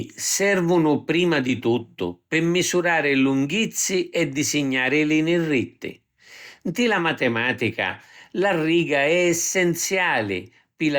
servunu prima di tuttu pi misurari lunghizzi e disignari linii retti. Nti la matematica la riga è essenziali pi la